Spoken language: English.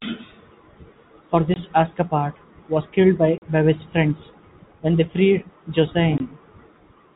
For this Ascapart was killed by Bevis' friends when they freed Josiane.